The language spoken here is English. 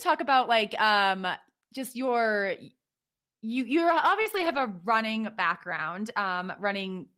talk about like um just your you you obviously have a running background, um, running